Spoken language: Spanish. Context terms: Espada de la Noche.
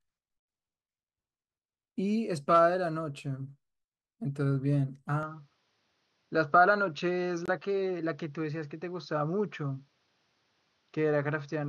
Y Espada de la Noche. Entonces, bien. Ah. La espada de la noche es la que, la que tú decías que te gustaba mucho, que era crafteándola